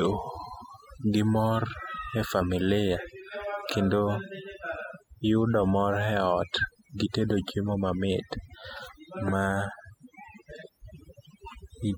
gimor e familia kendo yudo mor e ot gideto chiemo mamit maitimo